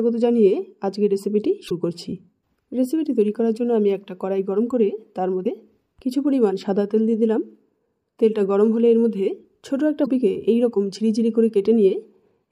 স্বাগত জানিয়ে আজকে রেসিপিটি শুরু করছি রেসিপিটি তৈরি করার জন্য আমি একটা কড়াই গরম করে তার মধ্যে কিছু পরিমাণ সাদা তেল দিয়ে দিলাম তেলটা গরম হলে এর মধ্যে ছোট একটা ফুলকপিকে এই রকম ঝিরিঝিরি করে কেটে নিয়ে